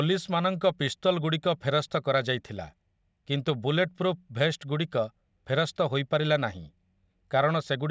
police ମାନଙ୍କ ପିସ୍ତଲ୍‌ଗୁଡ଼ିକ ଫେରସ୍ତ କରାଯାଇଥିଲା, କିନ୍ତୁ ବୁଲେଟ୍‌ପ୍ରୁଫ୍ ଭେଷ୍ଟ୍‌ଗୁଡ଼ିକ ଫେରସ୍ତ ହୋଇପାରିଲା ନାହିଁ କାରଣ ସେଗୁଡ଼ିକୁ